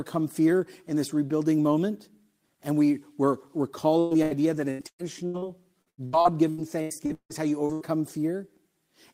overcome fear in this rebuilding moment. And we were recalling the idea that intentional, God giving thanksgiving is how you overcome fear.